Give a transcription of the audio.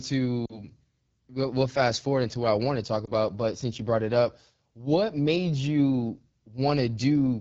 into, we'll, we'll fast forward into what I want to talk about. But since you brought it up, what made you want to do